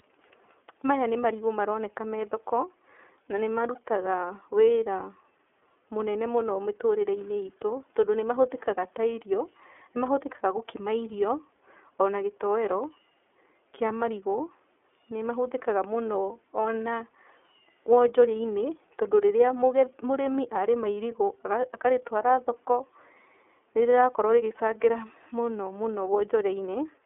Maya nĩ marigũ maroneka me thoko, na nĩ marutaga wĩra mũnene mũno mũtũrĩreinĩ itũ tondũ nĩ mahũthĩkaga ta irio, nĩ mahũthĩkaga gũkima irio ona gĩtoero kĩa marigũ, nĩ mahũthĩkaga mũno ona wonjorĩa-inĩ, tondũ rĩrĩa mũrĩmi arĩma irigũ akarĩtwara thoko nĩ rĩrakorwo rĩgĩcangĩra mũno mũno wonjorĩa-inĩ,